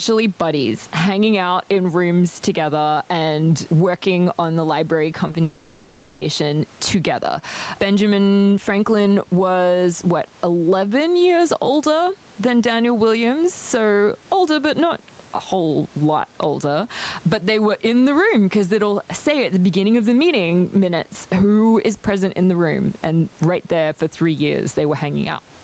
buddies, hanging out in rooms together and working on the library company organization together. Benjamin Franklin was, what, 11 years older than Daniel Williams, so older but not a whole lot older, but they were in the room because it'll say at the beginning of the meeting minutes who is present in the room. And right there for three years, they were hanging out.